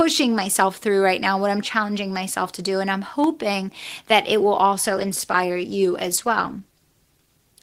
pushing myself through right now, what I'm challenging myself to do. And I'm hoping that it will also inspire you as well.